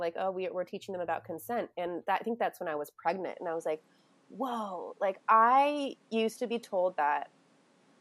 like oh we, we're teaching them about consent and that, i think that's when i was pregnant and i was like whoa like i used to be told that